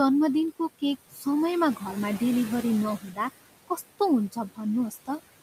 जन्मदिनको केक समयमा घरमा डेलिभरी नहुँदा कस्तो हुन्छ भन्नुहोस् त?